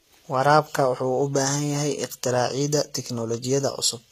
Waraabka wuxuu u baahan yahay ikhtiraacida tignoolajiyada cusub.